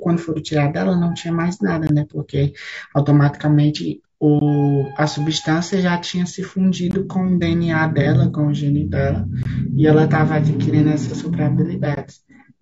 quando foram tirar dela, não tinha mais nada, né? Porque automaticamente o, a substância já tinha se fundido com o DNA dela, com o gene dela, e ela estava adquirindo essas super habilidades.